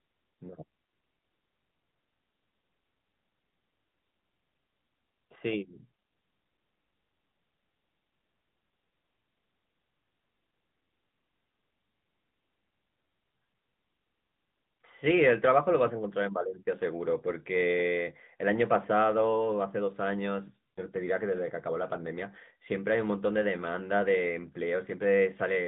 No. Sí, sí, el trabajo lo vas a encontrar en Valencia seguro, porque el año pasado, hace dos años, yo te diría que desde que acabó la pandemia, siempre hay un montón de demanda de empleo, siempre sale